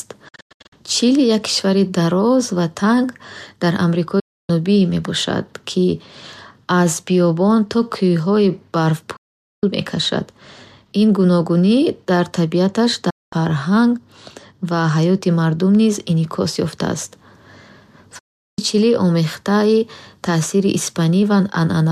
Чили як кишвари дароз ва танг дар Амрикои Ҷанубӣ мебошад, ки аз биёбон то кӯҳҳои барфпӯш мекашад. Ин гуногунӣ дар табиаташ фарҳанг ва ҳаёти мардум низ инъикос ёфтааст. Чили омехтаи таъсири испанӣ ва анъанаҳои